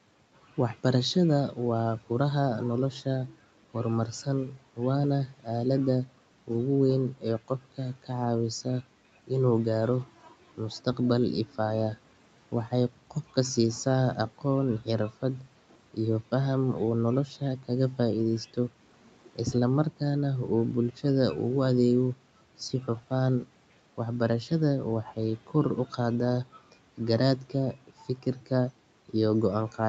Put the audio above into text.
Waxbarashadu waa furaha nolosha horumarsan waana aaladda ugu weyn ee qofka ka caawisa inuu gaaro mustaqbal ifaya. Waxay qofka siisaa aqoon, xirfad iyo faham uu nolosha kaga faa’iideysto, isla markaana uu bulshada ugu adeego si hufan. Waxbarashada waxay kor u qaadaa garaadka, fekerka iyo go’aan qaadashada